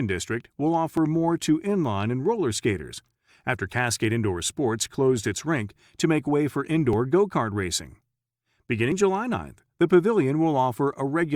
District will offer more to inline and roller skaters after Cascade Indoor Sports closed its rink to make way for indoor go kart racing. Beginning July 9th, the pavilion will offer a regular